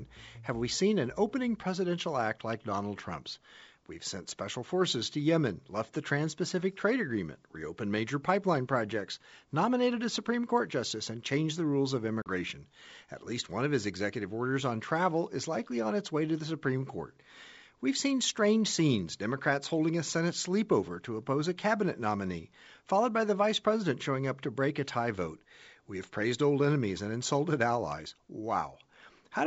have we seen an opening presidential act like Donald Trump's. We've sent special forces to Yemen, left the Trans Pacific Trade Agreement, reopened major pipeline projects, nominated a Supreme Court justice, and changed the rules of immigration. At least one of his executive orders on travel is likely on its way to the Supreme Court. We've seen strange scenes Democrats holding a Senate sleepover to oppose a cabinet nominee, followed by the vice president showing up to break a tie vote. We have praised old enemies and insulted allies. Wow. How